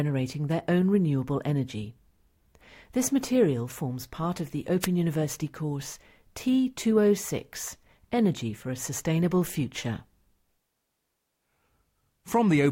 generating their own renewable energy. This material forms part of the Open University course T206 Energy for a Sustainable Future. From the